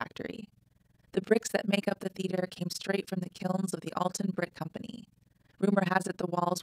factory. The bricks that make up the theater came straight from the kilns of the Alton Brick Company. Rumor has it the walls